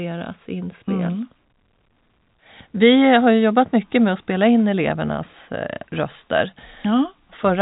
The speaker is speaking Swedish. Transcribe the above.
deras inspel. Mm. Vi har jobbat mycket med att spela in elevernas eh, röster. Ja. Förra